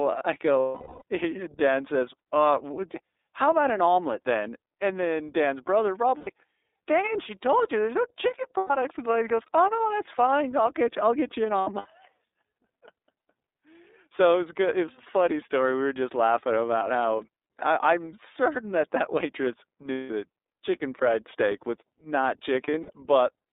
I go, Dan says, uh, how about an omelet then? And then Dan's brother, Rob, like, Dan, she told you there's no chicken products. And the lady goes, oh no, that's fine. I'll get you, I'll get you an omelet. so it was good. It was a funny story. We were just laughing about how I, I'm certain that that waitress knew that chicken fried steak was not chicken, but